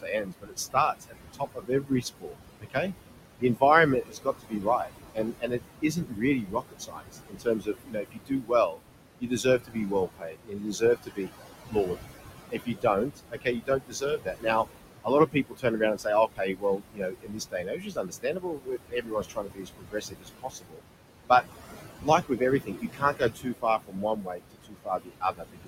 say ends, but it starts at the top of every sport. Okay, the environment has got to be right, and and it isn't really rocket science in terms of you know if you do well, you deserve to be well paid and you deserve to be lauded. If you don't, okay, you don't deserve that. Now a lot of people turn around and say, okay, well, you know, in this day and age, it's understandable. Uh, everyone's trying to be as progressive as possible. But like with everything, you can't go too far from one way to too far the other because